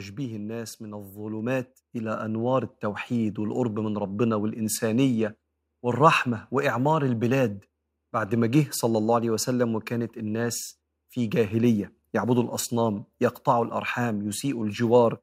به الناس من الظلمات إلى أنوار التوحيد والقرب من ربنا والإنسانية والرحمة وإعمار البلاد بعد ما جه صلى الله عليه وسلم وكانت الناس في جاهلية يعبدوا الأصنام يقطعوا الأرحام يسيئوا الجوار